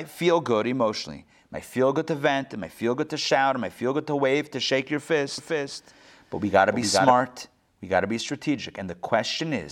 feel good emotionally, might feel good to vent, it might feel good to shout, it might feel good to wave, to shake your fist, but we got to be smart, we got to be strategic. And the question is,